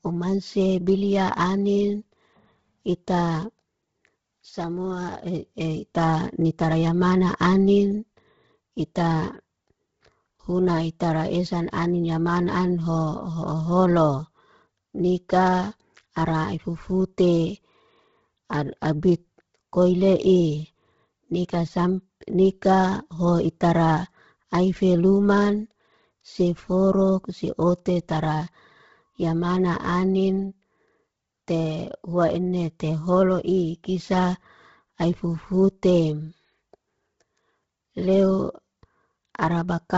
umanse biliya anin ita samua e ey ta nita rayamana anin, ita huna itara esa anin yaman anho ho'ho holo. Nika ara ai fufute, ar abit koyle'i. Nika sam nika ho itara aife luman seforok, si ote tara yamana anin. Te hua ene teholo i'kisa, aifufutem. Leu ara bakawa